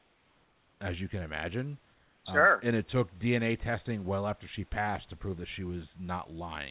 as you can imagine. Um, sure. and it took DNA testing well after she passed to prove that she was not lying.